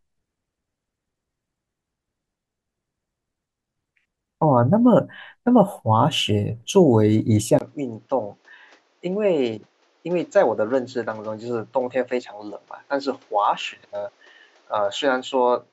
哦，那么那么滑雪作为一项运动，因为因为在我的认知当中，就是冬天非常冷嘛，但是滑雪呢，呃，虽然说